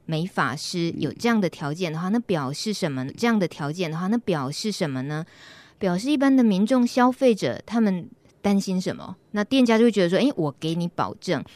美发师有这样的条件的话，那表示什么呢？表示一般的民众消费者他们担心什么？那店家就会觉得说，哎，我给你保证。